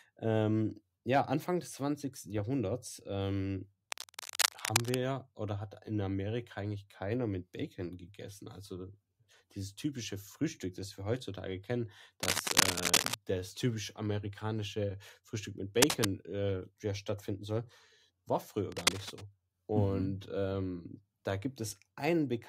Ähm, ja, Anfang des 20. Jahrhunderts ähm, haben wir ja oder hat in Amerika eigentlich keiner mit Bacon gegessen. Also dieses typische Frühstück, das wir heutzutage kennen, dass äh, das typisch amerikanische Frühstück mit Bacon äh, ja, stattfinden soll, war früher gar nicht so. Mhm. Und mhm. ähm, da gibt es einen